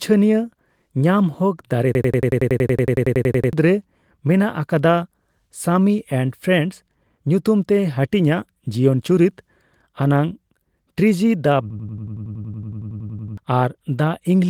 ᱩᱪᱷᱟᱹᱱᱤᱭᱟᱹ ᱧᱟᱢ ᱦᱚᱠ ᱫᱟᱨᱮ ᱢᱩᱫᱽᱨᱮ ᱢᱮᱱᱟᱜ ᱟᱠᱟᱫᱟ 'ᱥᱟᱢᱤ ᱮᱱᱰ ᱯᱷᱮᱨᱮᱱᱰᱥ' ᱧᱩᱛᱩᱢ ᱛᱮ ᱦᱟᱹᱴᱤᱧᱟᱜᱼᱡᱤᱭᱚᱱ ᱪᱩᱨᱤᱛ ᱟᱱᱟᱜ ᱴᱨᱤᱡᱤ, 'ᱫᱟ ᱟᱨ 'ᱫᱟ ᱤᱝᱞᱤᱥ